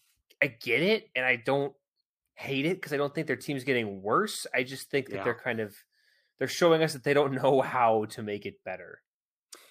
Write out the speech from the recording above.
I get it, and I don't hate it because I don't think their team's getting worse. I just think that yeah. they're kind of they're showing us that they don't know how to make it better.